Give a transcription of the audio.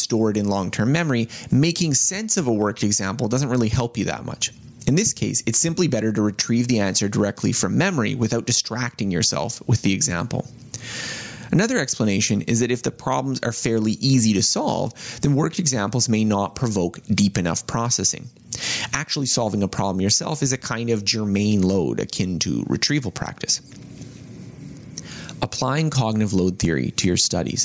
stored in long term memory, making sense of a worked example doesn't really help you that much. In this case, it's simply better to retrieve the answer directly from memory without distracting yourself with the example. Another explanation is that if the problems are fairly easy to solve, then worked examples may not provoke deep enough processing. Actually solving a problem yourself is a kind of germane load akin to retrieval practice. Applying cognitive load theory to your studies.